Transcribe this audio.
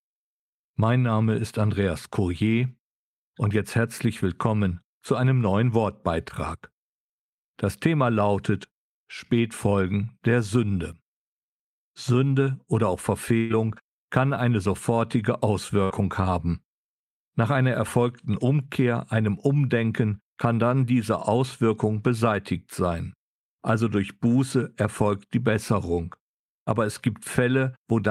Mein Name ist Andreas Courier und jetzt herzlich willkommen zu einem neuen Wortbeitrag. Das Thema lautet Spätfolgen der Sünde. Sünde oder auch Verfehlung kann eine sofortige Auswirkung haben. Nach einer erfolgten Umkehr, einem Umdenken, kann dann diese Auswirkung beseitigt sein. Also durch Buße erfolgt die Besserung aber es gibt Fälle, wo